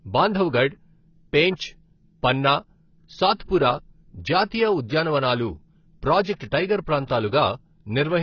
బాంధవ్గఢ్, పేంచ్, పన్నా, సాత్పురా జాతీయ ఉద్యానవనాలు project tiger ప్రాంతాలుగా